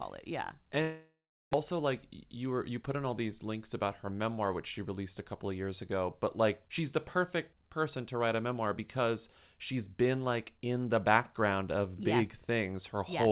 call it. Yeah. and also like you were you put in all these links about her memoir which she released a couple of years ago but like she's the perfect person to write a memoir because she's been like in the background of big yes. things her yes. whole